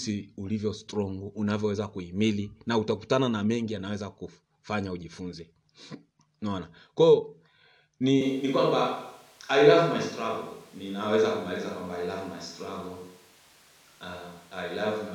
jinsi ulivyo strong, unavyoweza kuhimili na utakutana na mengi yanaweza kufanya ujifunze. Unaona? Kwa ni, ni kwamba I love my struggle. Ninaweza kumaliza kwamba I love my struggle. Uh, I love my